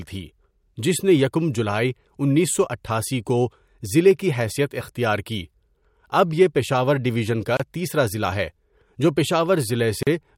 تھی جس نے یکم جولائی انیس سو اٹھاسی کو ضلع کی حیثیت اختیار کی اب یہ پشاورڈویژن کا تیسرا ضلع ہے جو پشاور ضلع سے